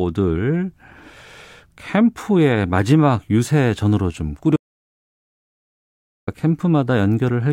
후보들 캠프의 마지막 유세 전으로 좀 꾸려볼까 각 캠프마다 연결을 할